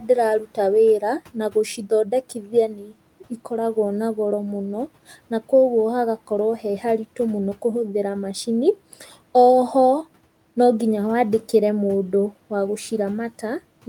ndĩraruta wĩra, na gũcithondekithia nĩ ikoragwo na goro mũno, na koguo hagakorwo he haritũ mũno kũhũthĩra macini, o ho, no nginya wandĩkĩre mũndũ wa gũciramata,